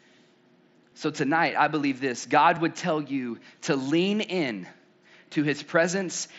So tonight, I believe this God would tell you to lean in to his presence